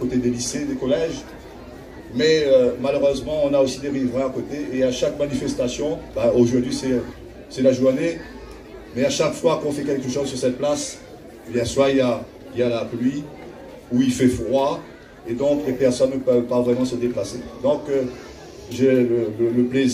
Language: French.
côté des lycées, des collèges, mais euh, malheureusement on a aussi des riverains à côté et à chaque manifestation, bah, aujourd'hui c'est la journée, mais à chaque fois qu'on fait quelque chose sur cette place, eh bien soit il y, a, la pluie, ou il fait froid, et donc les personnes ne peuvent pas vraiment se déplacer. Donc euh, j'ai le, plaisir